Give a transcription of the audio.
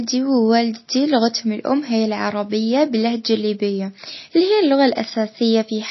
اللغة الأم متاع بوي وأمي وأجدادي هي اللغة العربية،